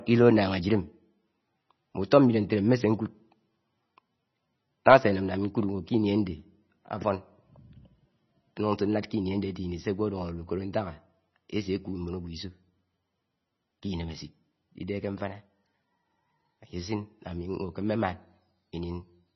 ánnang ájid, ami mme uto m̃m̃ile ñtele ami mmese nkudi ńah́a̱ ásenam na ámi nkud m̃mọ kẽ ini ãde Áfon, nun nse nlad ke ini ade. ade̱ ini se awọ aduok ulud, nsadehe ntak? Ese ekud m̃mon áwo íśo k̄e inem̱esit, ídeh̄e̱ ke nfana áyesin ńa Āmi ṉwo ke m̃m̃ema